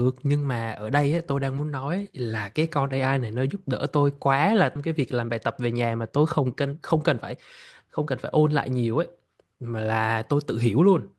được nhưng mà ở đây ấy, tôi đang muốn nói là cái con AI này nó giúp đỡ tôi quá là cái việc làm bài tập về nhà mà tôi không cần không cần phải không cần phải ôn lại nhiều ấy mà là tôi tự hiểu luôn